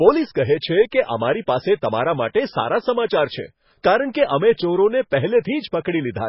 police કહે છે કે, અમારી પાસે તમારા માટે સારા સમાચાર છે કારણ કે અમે ચોરોને પહેલેથી જ પકડી લીધા